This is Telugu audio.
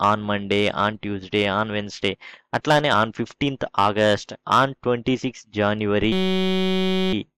on Monday on Tuesday on Wednesday అట్లానే on fifteenth August on twenty six January